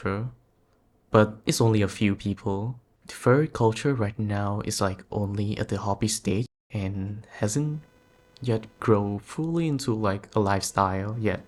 but it's only a few people. Furry culture right now is like only at the hobby stage and hasn't yet grow fully into like a lifestyle yet.